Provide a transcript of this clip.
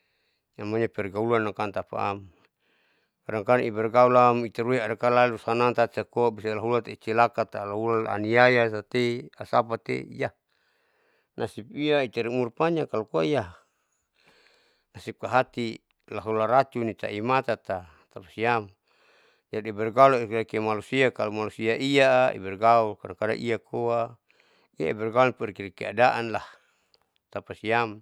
Siamaila pergaulan nakan tapaam kadang kadang ibergaulam itarui adakala sanang tati koa bisa lahulan ticilaka tahu lani aniyaya tati asapate iyah. nasip iya itaeumur panjang kalopo hiya nasip kahati lahula racuni imatata tapasiam, jadi bergaulam ihareki malusia kalo malusia ia iergaul kadang kadang ia luha ibergaul pikiri keadaan lah tapasiam,